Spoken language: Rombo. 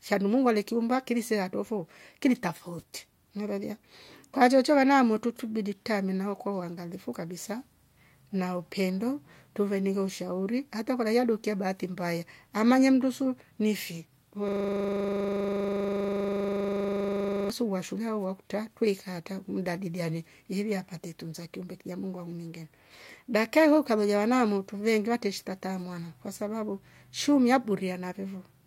Shamu nungle kiumba kilisie atafo kili tafhoti nalolia kwa chochoa wana mortu tubiddi tutame na uko waangalifu kabisa na upendo tuveninga ushauri hata kwalai duke bahati mbaya ama nyamdusu nifi we wanaso washuliwa wakuta tweika hata mda wa diliane ivi apate tunza kiumbe kia mungu auamingani dkka ivo ukamoja wana mutu vengi tiwa teshteta ta mwana kwasababu shumia puria na vevo